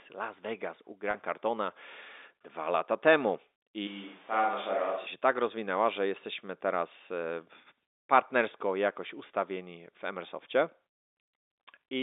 Las Vegas u Gran Cartona dwa lata temu. I ta nasza relacja się tak rozwinęła, że jesteśmy teraz e, partnersko jakoś ustawieni w Emersoftie.